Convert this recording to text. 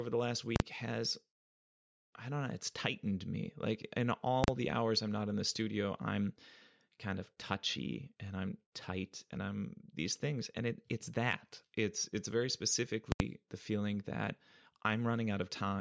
over the last week has I don't know, it's tightened me. Like in all the hours I'm not in the studio, I'm kind of touchy and I'm tight and I'm these things. And it it's that. It's it's very specifically the feeling that I'm running out of time